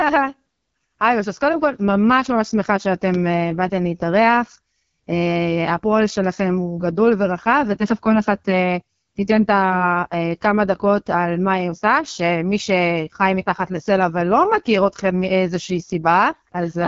היי היוש, אז קודם כל, ממש ממש שמחה שאתם uh, באתם להתארח. Uh, הפועל שלכם הוא גדול ורחב, ותכף כל אחת uh, תיתן את הכמה דקות על מה היא עושה, שמי שחי מתחת לסלע ולא מכיר אתכם מאיזושהי סיבה, אז